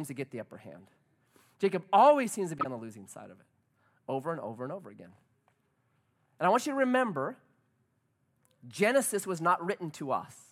to get the upper hand. Jacob always seems to be on the losing side of it over and over and over again. And I want you to remember Genesis was not written to us.